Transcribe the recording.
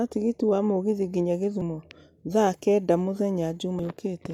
tigiti wa mũgithi nginya githumo thaa kenda mũthenya jũma yũkĩte